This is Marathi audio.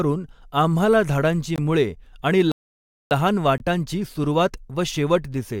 आम्हाला झाडांची मुळे आणि लहान वाटांची सुरवात व शेवट दिसे